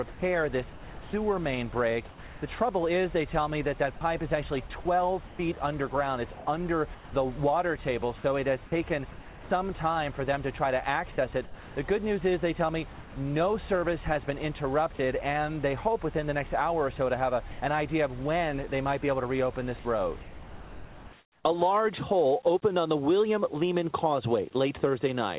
repair this sewer main break. The trouble is, they tell me that that pipe is actually 12 feet underground. It's under the water table, so it has taken some time for them to try to access it. The good news is, they tell me, no service service has been interrupted, and they hope within the next hour or so to have a, an idea of when they might be able to reopen this road. A large hole opened on the William Lehman Causeway late Thursday night.